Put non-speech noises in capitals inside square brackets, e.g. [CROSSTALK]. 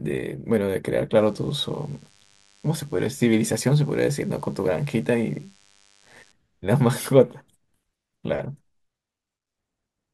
de, bueno, de crear, claro, tus, ¿Cómo se podría? decir? Civilización se podría decir, ¿no? Con tu granjita y las [LAUGHS] mascotas, claro.